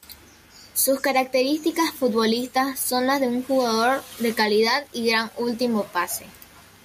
Sus características futbolistas son la de un jugador de calidad y gran último pase.